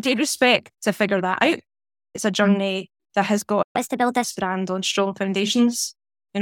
do respect to figure that out. It's a mm. journey that has got us to build this brand on strong foundations and